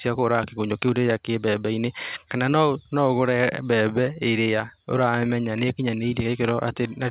ciakũraga kĩgunyũ kĩu rĩrĩa kĩ mbembe-inĩ, kana no ũgũre mbembe ĩrĩa ũramenya nĩ ĩkinyanĩirie ikĩro atĩ na